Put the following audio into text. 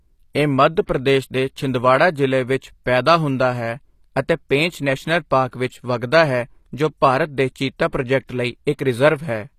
ਇਹ ਮੱਧ ਪ੍ਰਦੇਸ਼ ਦੇ ਛਿੰਦਵਾੜਾ ਜ਼ਿਲ੍ਹੇ ਵਿੱਚ ਪੈਦਾ ਹੁੰਦਾ ਹੈ ਅਤੇ ਪੇਂਚ ਨੈਸ਼ਨਲ ਪਾਰਕ ਵਿੱਚ ਵਗਦਾ ਹੈ ਜੋ ਭਾਰਤ ਦੇ ਚੀਤਾ ਪ੍ਰੋਜੈਕਟ ਲਈ ਇੱਕ ਰਿਜ਼ਰਵ ਹੈ।